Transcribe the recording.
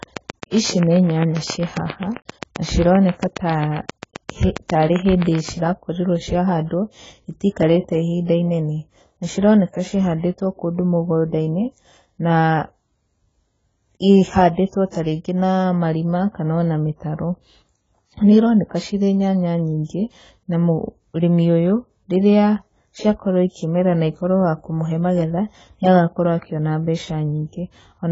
Ici nĩ nyanya ciĩ haha, na cironeka ta tarĩ hĩndĩ cirakorirwo ciahandwo itikarĩte ihinda inene. Na cironeka cihandĩtwo kũndũ mũgũnda-inĩ na, ihandĩtwo tarĩngĩ na marima kana ona mĩtaro. Nĩ ironeka cirĩ nyanya nyingĩ, na mũrĩmi ũyũ, rĩrĩa ciakorwo ikĩmera na ikorwo wa kũmũhe magetha, nĩ agakorwo akĩona mbeca nyingĩ. Ona